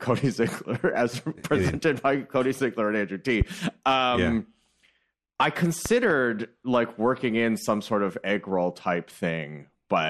Cody Ziglar as presented by Cody Ziglar and Andrew Ti. Um, yeah. I considered like working in some sort of egg roll type thing, but